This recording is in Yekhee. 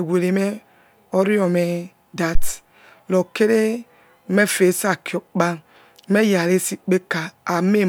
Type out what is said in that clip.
were meh orio meh that rokenemeface aki okpa meraresi kpka amoi